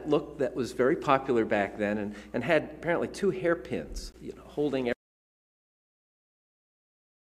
look that was very popular back then, and, and had apparently two hairpins, you know, holding